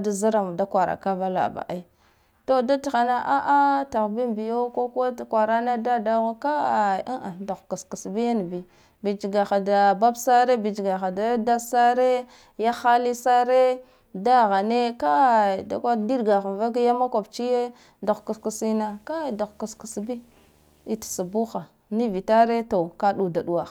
zre da kwara ka lava ai, to da tha la aa tahbin biyo ko katkwarane dada kai aam duh ksk ba yan bi bich gaha da babsare bichga da ya dad sare ya hali sare da hane kai da kwan ndiɗga vak ya makobihiye duhwa ksks ina kai duh ksks bi anta subuha niribre ka ɗuɗas ɗuwa